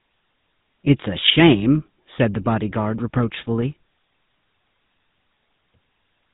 ‘It’s a shame,’ said the bodyguard reproachfully.